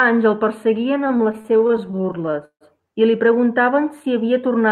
el perseguien amb les seues burles, i li preguntaven si havia tornat